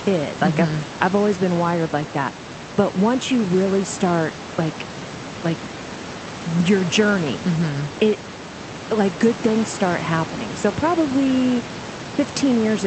kid. Like mm-hmm. I've, I've always been wired like that. But once you really start like like your journey, mm-hmm. it like good things start happening. So probably 15 years